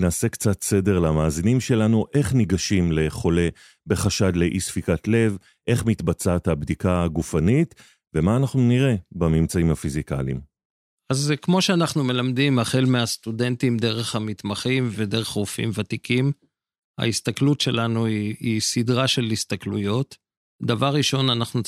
נעשה קצת סדר למאזינים שלנו, איך ניגשים לחולה בחשד לאי ספיקת לב, איך מתבצעת הבדיקה הגופנית, ומה אנחנו נראה בממצאים הפיזיקליים. אז כמו שאנחנו מלמדים החל מהסטודנטים דרך המתמחים ודרך רופאים ותיקים, ההסתכלות שלנו היא, היא סדרה של הסתכלויות. דבר ראשון, אנחנו